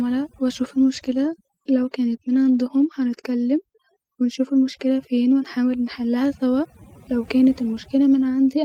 العملي وهشوف المشكله لو كانت من عندهم هنتكلم ونشوف المشكله فين ونحاول نحلها سوا-لو كانت المشكله من عندي